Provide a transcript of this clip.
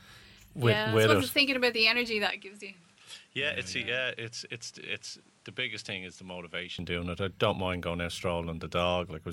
With, yeah, with I was thinking about the energy that it gives you. Yeah, yeah it's yeah. yeah. it's it's it's the biggest thing is the motivation doing it. I don't mind going out strolling the dog, like I